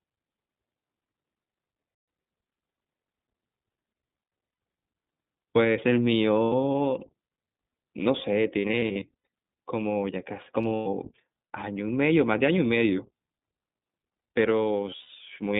Pues el mío, no sé, tiene como ya casi como año y medio, más de año y medio, pero es muy